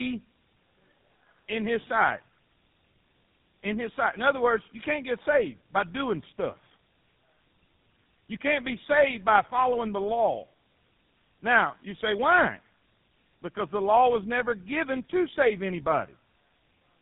be in his sight. In his sight. In other words, you can't get saved by doing stuff. You can't be saved by following the law. Now, you say, why? Because the law was never given to save anybody.